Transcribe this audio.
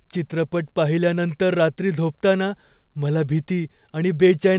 चित्रपट पाहिल्यानंतर रात्री झोपताना मला भीती आणि बेचैन